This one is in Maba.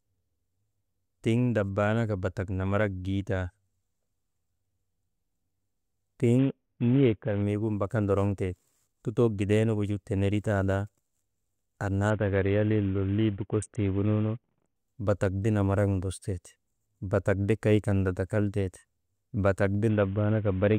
tiŋ ndabaanaka batak namarak giitan. Tiŋ niyek kan niigu mbaka ndoroŋtee ti, lutoo giday nugu ju teneritaandaa annaa taka riyalii lolii dukos tiigunu batak de namarak ndostee ti, batak de kay kan ndadakaltee ti, batak de ndabaanaka barik